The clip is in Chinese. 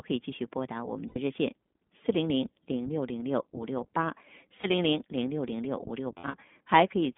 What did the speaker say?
可以继续拨打我们热线四零零零六零六五六八四零零零六零六五六八，还可以